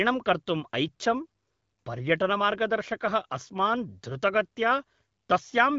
कर्तुम् ऐच्छं, पर्यटनमार्गदर्शकः अस्मान् द्रुतगत्या तस्यां